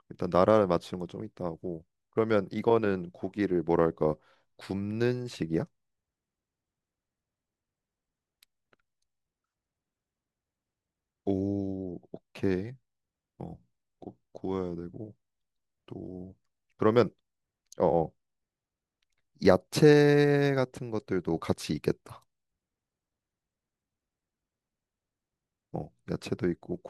일단 나라를 맞추는 건 좀 있다 하고. 그러면 이거는 고기를 뭐랄까 굽는 식이야? 오, 오케이. 어, 구- 구워야 되고 또 그러면 어, 어. 야채 같은 것들도 같이 있겠다. 어, 야채도 있고